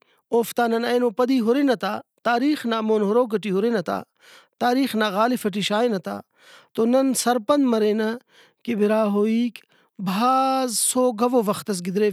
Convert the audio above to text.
اوفتا نن اینو پدی ہُرنہ تا تاریخ نا مون ہُروک ٹی ہُرنہ تا تاریخ نا غالف ٹی شاغنہ تا تو نن سرپند مرینہ کہ براہوئیک بھاز سوگو وختس